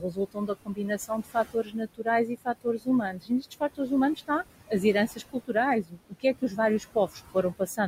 resultam da combinação de fatores naturais e fatores humanos. E nestes fatores humanos está as heranças culturais, o, o que é que os vários povos que foram passando